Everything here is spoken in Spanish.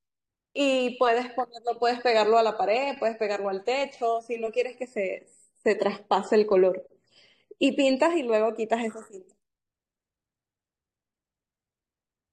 Y puedes ponerlo, puedes pegarlo a la pared, puedes pegarlo al techo, si no quieres que se, se traspase el color. Y pintas y luego quitas esa cinta.